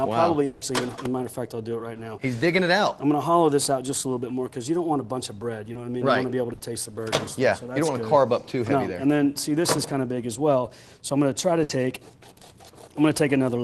i'll wow. probably actually in as a matter of fact i'll do it right now he's digging it out i'm going to hollow this out just a little bit more because you don't want a bunch of bread you know what i mean right. you want to be able to taste the burger yeah so you don't want to carb up too heavy no. there and then see this is kind of big as well so i'm going to try to take I'm gonna take another